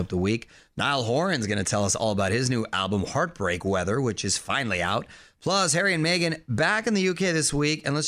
up the week. Niall Horan's going to tell us all about his new album, Heartbreak Weather, which is finally out. Plus, Harry and Meghan back in the UK this week. And let's